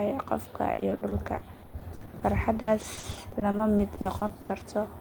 qofka iyo dhulka. Farxaddaas lama mid noqon karto